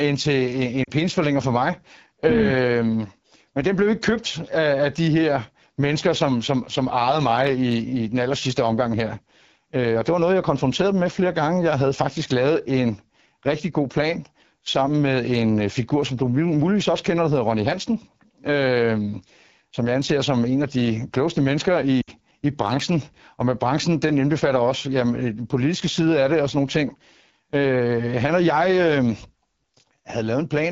end til en, en penisforlænger for mig. Mm. Øh, men den blev ikke købt af, af de her mennesker, som, som, som ejede mig i, i den aller sidste omgang her. Øh, og det var noget, jeg konfronterede dem med flere gange. Jeg havde faktisk lavet en rigtig god plan sammen med en øh, figur, som du muligvis også kender, der hedder Ronny Hansen, øh, som jeg anser som en af de klogeste mennesker i i branchen. Og med branchen, den indbefatter også jamen, øh, den politiske side af det og sådan nogle ting. Øh, han og jeg øh, havde lavet en plan